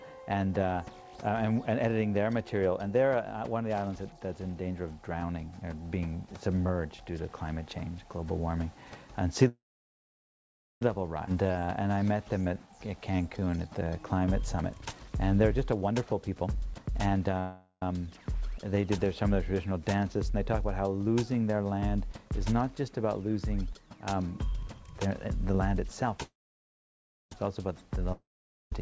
And uh, uh, and, and, editing their material. And they're uh, one of the islands that, that's in danger of drowning or being submerged due to climate change, global warming, and sea level rise. And, uh, and I met them at, at, Cancun at the Climate Summit. And they're just a wonderful people. And um, they did their, some of their traditional dances, and they talk about how losing their land is not just about losing um, their, the land itself, it's also about the loss identity.